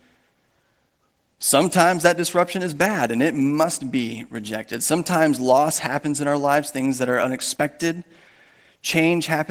Sometimes that disruption is bad and it must be rejected. Sometimes loss happens in our lives, things that are unexpected. Change happens